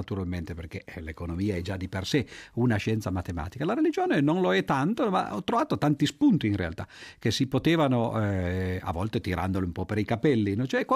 naturalmente perché eh, l'economia è già di per sé una scienza matematica. La religione non lo è tanto, ma ho trovato tanti spunti in realtà che si potevano, eh, a volte tirandoli un po' per i capelli, no? cioè